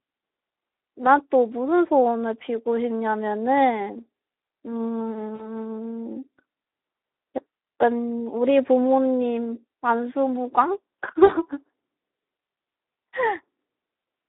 난 또 무슨 소원을 빌고 싶냐면은, 음, 약간, 우리 부모님 만수무강?